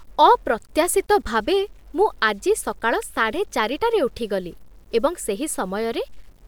ଅପ୍ରତ୍ୟାଶିତ ଭାବେ ମୁଁ ଆଜି ସକାଳ ସାଢ଼େ ଚାରିଟାରେ ଉଠିଗଲି ଏବଂ ସେହି ସମୟରେ